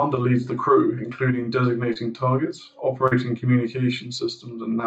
leads the crew, including designating targets, operating communication systems and